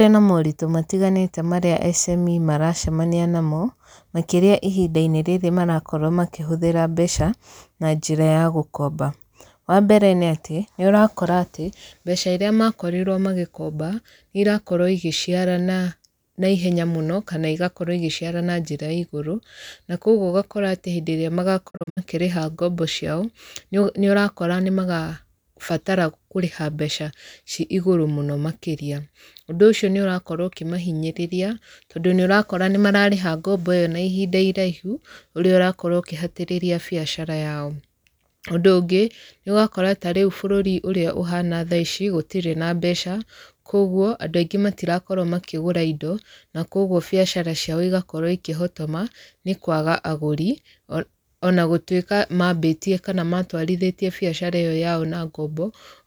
na moritũ matiganĩte marĩa SME maracemania namo, makĩria ihinda-inĩ rĩrĩ marakorwo makĩhũthĩra mbeca, na njĩra ya gũkomba. Wa mbere nĩ atĩ, nĩ ũrakora atĩ, mbeca irĩa makorirwo magĩkomba, nĩ irakorwo igaciarana naihenya mũno, kana igakorwo igĩciara na njĩra ya igũrũ, na kũguo ũgakora atĩ hĩndĩ ĩrĩa magakorwo makĩrĩha ngombo ciao, nĩ ũrakora nĩ magabatara kũrĩha mbeca ci igũrũ mũno makĩria. Ũndũ ũcio nĩ ũrakorwo ũkĩmahinyĩrĩria, tondũ nĩ ũrakora nĩ mararĩha ngombo ĩyo na ihinda iraihu, ũrĩa ũrakorwo ũkĩhatĩrĩria biacara yao. Ũndũ ũngĩ, nĩ ũgakora ta rĩu bũrũri ũrĩa ũhana ũhana thaa ici, gũtirĩ na mbeca, kũguo andũ aingĩ matirakorwo makĩgũra indo, na kũguo biacara ciao igakorwo ikĩhotoma, nĩ kwaga agũri, ona gũtuĩka maambĩtie kana matwarithĩtie biacara ĩyo yao na ngombo,